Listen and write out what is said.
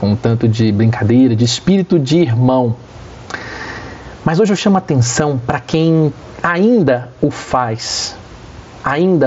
com um tanto de brincadeira, de espírito de irmão, mas hoje eu chamo atenção para quem ainda o faz, ainda